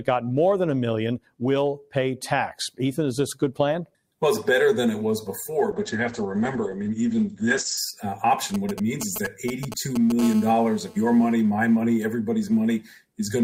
got more than a million will pay tax. Ethan, is this a good plan? well, it's better than it was before, but you have to remember, I mean, even this uh, option, what it means is that $82 million of your money, my money, everybody's money is going